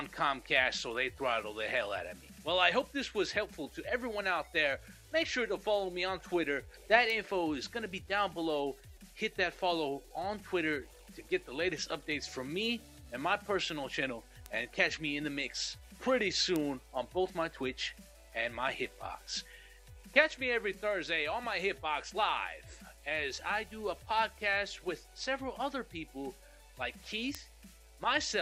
Comcast, so they throttle the hell out of me. Well, I hope this was helpful to everyone out there make sure to follow me on Twitter. That info is going to be down below. Hit that follow on Twitter to get the latest updates from me and my personal channel and catch me in the mix pretty soon on both my Twitch and my Hitbox. Catch me every Thursday on my Hitbox Live as I do a podcast with several other people like Keith, myself,